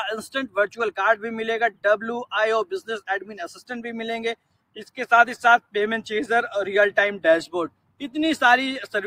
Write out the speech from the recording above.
instant virtual card भी मिलेगा W I O business admin assistant भी मिलेंगे इसके साथ ही साथ पेमेंट चेजर और रियल टाइम डैशबोर्ड इतनी सारी